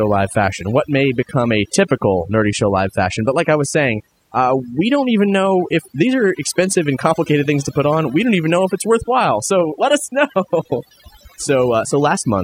Live fashion. What may become a typical Nerdy Show Live fashion, but like I was saying, uh, we don't even know if these are expensive and complicated things to put on. We don't even know if it's worthwhile. So let us know. so uh, so last month,